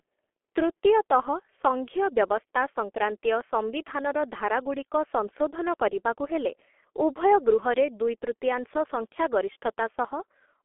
ତୃତୀୟତଃ, ସଙ୍ଘୀୟ ବ୍ୟବସ୍ଥା ସଂକ୍ରାନ୍ତୀୟ ସମ୍ବିଧାନର ଧାରାଗୁଡ଼ିକ ସଂଶୋଧନ କରିବାକୁ ହେଲେ ଉଭୟ ଗୃହରେ ଦୁଇ ତୃତୀୟାଂଶ ସଂଖ୍ୟା ଗରିଷ୍ଠତା ସହ,